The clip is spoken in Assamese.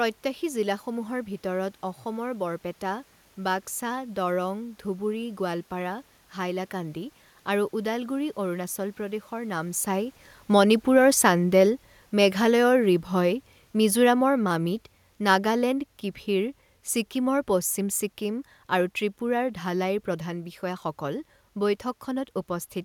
প্ৰত্যাশী জিলাসমূহৰ ভিতৰত অসমৰ বৰপেটা, বাক্সা, দৰং, ধুবুৰী, গোৱালপাৰা, হাইলাকান্দি আৰু ওদালগুৰি অৰুণাচল প্ৰদেশৰ নামচাই মণিপুৰৰ চান্দেল মেঘালয়ৰ ৰিভই মিজোৰামৰ মামিত নাগালেণ্ড কিফিৰ ছিক্কিমৰ পশ্চিম ছিক্কিম আৰু ত্ৰিপুৰাৰ ধালাইৰ প্ৰধান বিষয়াসকল বৈঠকখনত উপস্থিত